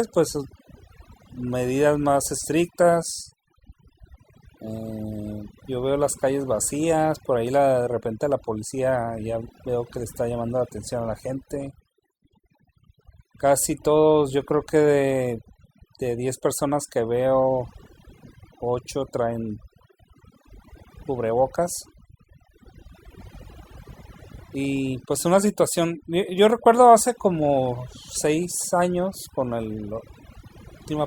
pues medidas más estrictas. Eh, yo veo las calles vacías, por ahí la, de repente la policía ya veo que le está llamando la atención a la gente casi todos, yo creo que de, de 10 personas que veo, 8 traen cubrebocas. Y pues una situación, yo, recuerdo hace como 6 años con la última